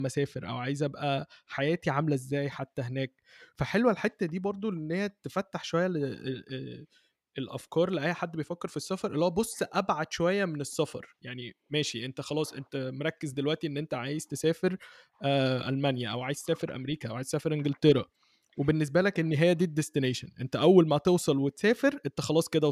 اسافر او عايز ابقى حياتي عامله ازاي حتى هناك فحلوه الحته دي برضو ان هي تفتح شويه آه، آه، الافكار لاي حد بيفكر في السفر اللي هو بص ابعد شويه من السفر يعني ماشي انت خلاص انت مركز دلوقتي ان انت عايز تسافر المانيا او عايز تسافر امريكا او عايز تسافر انجلترا وبالنسبه لك ان هي دي الديستنيشن انت اول ما توصل وتسافر انت خلاص كده